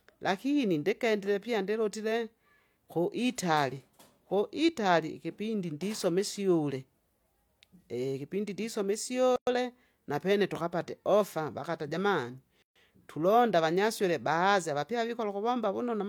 lakini ndigendile pia ndilotile, huitali, huitali, kipindi ndisomi shule, kipindi nisomi shule, na pene tukapati ofa nokata jamani, tulonda vanya swele baazi avapeya vikolo kuvamba wono na